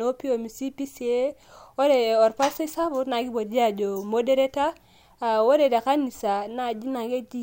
noo pomc, pcea. ore orpastai saapuk naa kipoti aajo moderator, ore te kanisa naaji naaa keji